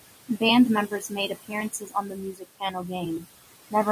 Band members made appearances on the music panel game, "Never